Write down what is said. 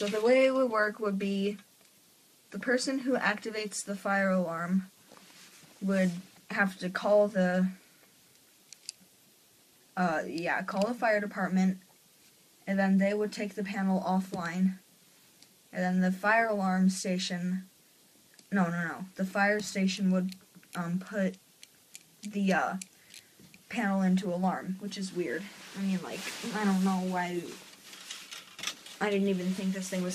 the way it would work would be the person who activates the fire alarm would have to call the uh, yeah, call the fire department, and then they would take the panel offline, and then the fire alarm station no, no, no. The fire station would um, put the uh, panel into alarm, which is weird. I mean, like, I don't know why. I didn't even think this thing was